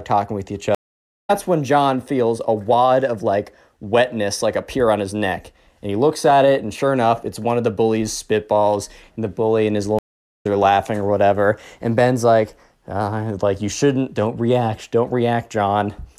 talking with each other, that's when John feels a wad of like wetness like appear on his neck. And he looks at it, and sure enough, it's one of the bully's spitballs, and the bully and his little are laughing or whatever. And Ben's like, uh, like you shouldn't, don't react, don't react, John.